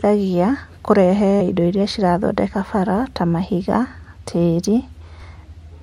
mateithagia kũrehe ĩndo ĩria cirathondeka bara ta mahiga, tĩri.